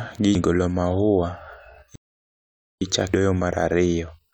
gichiegni golo maua ichaki doyo mar ariyo